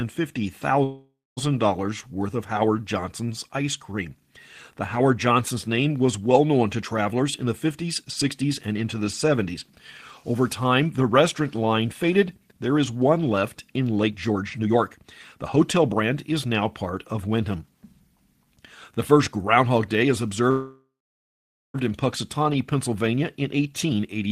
$250,000 worth of Howard Johnson's ice cream. The Howard Johnson's name was well known to travelers in the 50s, 60s, and into the 70s. Over time, the restaurant line faded. There is one left in Lake George, New York. The hotel brand is now part of Wyndham. The first Groundhog Day is observed in Punxsutawney, Pennsylvania in 1887.